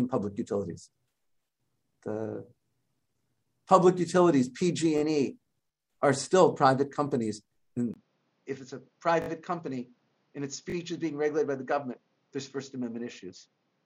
public utilities. The public utilities, PG&E, are still private companies. And if it's a private company and its speech is being regulated by the government, there's First Amendment issues.